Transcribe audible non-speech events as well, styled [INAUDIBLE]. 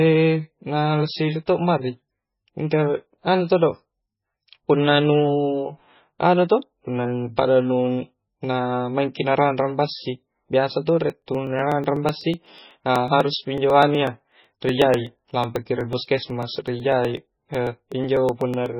na lassiri ji mari, tala kusse i riek to na baca injo na-na urut napa pa [HESITATION] na urut make minya gosok [HESITATION] na lassiri to mari mingka anu todo pada nu anu to punna nu pada nu maingk na ranrang bassi biasa toh tau nu narannrang bassi haruspi injo anu ia ri jai' lampa pki ri puskesmas rijai' [HESITATION] injo punna ri